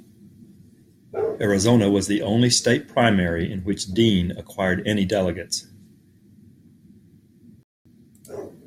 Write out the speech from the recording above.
Arizona was the only state primary in which Dean acquired any delegates.